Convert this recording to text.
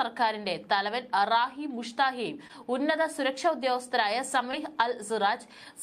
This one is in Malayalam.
സർക്കാരിന്റെ തലവൻ അറാഹി മുഷ്താഹിയും ഉന്നത സുരക്ഷാ ഉദ്യോഗസ്ഥരായ സമയ സാലിഹ് അൽ സിറാജ്